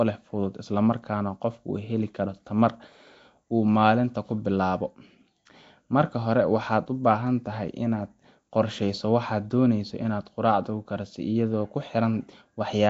leh, fudud, islamarkaana qofku ka heli karo tamar uu maalinta ku bilaabo. Marka hore, waxaad u baahan tahay inaad qorsheysato waxa aad dooneyso in quraacda ku darsato, iyadoo ku xiran